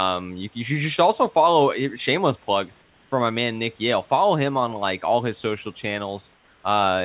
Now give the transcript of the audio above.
Um, you, you should also follow eh, shameless plug for my man Nick Yale. Follow him on like all his social channels, uh,